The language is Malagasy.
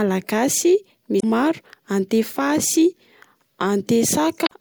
malagasy. maromaro: antefasy antesaka